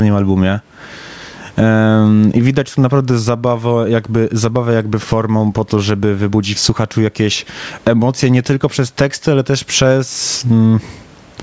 albumie. I widać tu naprawdę zabawę jakby, zabawę jakby formą po to, żeby wybudzić w słuchaczu jakieś emocje, nie tylko przez teksty, ale też przez mm,